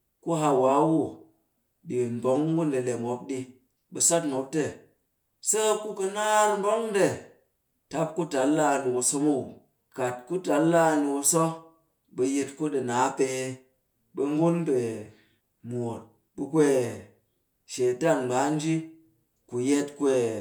ku hawawu ɗikin mbong ku ndi le mop ɗi. Ɓe sat mop te, sekep ku kɨ naar nbong nde, tap ku tal laa ni ku so muw. Kat ku tal laa ni ku so, ɓe yit ku ɗi naa pee. Ɓe ngun pee muut, ɓe kwee shaitan mbaa nji, ku yet kwee